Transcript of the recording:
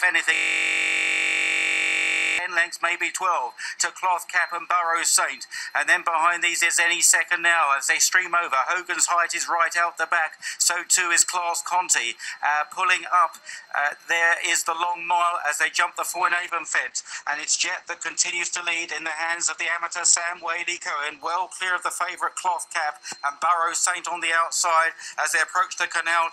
anything, 10 lengths, maybe 12, to Cloth Cap and Burrows Saint. And then behind these is any second now as they stream over. Hogan's Height is right out the back, so too is Class Conti. Uh, pulling up, uh, there is the long mile as they jump the Foinavon fence. And it's Jett that continues to lead in the hands of the amateur Sam Waley-Cohen, well clear of the favourite Cloth Cap and Burrows Saint on the outside as they approach the canal